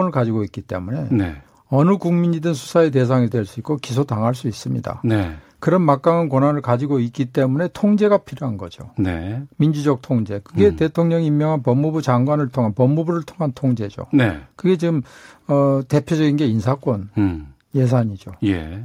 가지고 있기 때문에 네. 어느 국민이든 수사의 대상이 될 수 있고 기소 당할 수 있습니다. 네. 그런 막강한 권한을 가지고 있기 때문에 통제가 필요한 거죠. 네. 민주적 통제. 그게 음. 대통령이 임명한 법무부 장관을 통한 법무부를 통한 통제죠. 네. 그게 지금 어 대표적인 게 인사권 음. 예산이죠. 예.